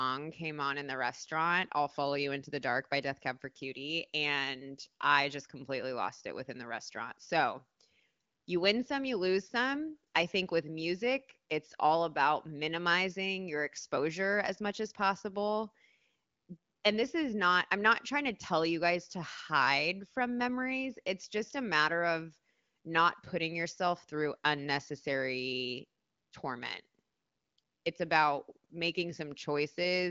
song came on in the restaurant, I'll Follow You Into the Dark by Death Cab for Cutie. And I just completely lost it within the restaurant. So you win some, you lose some. I think with music, it's all about minimizing your exposure as much as possible. And this is not, I'm not trying to tell you guys to hide from memories. It's just a matter of not putting yourself through unnecessary torment. It's about making some choices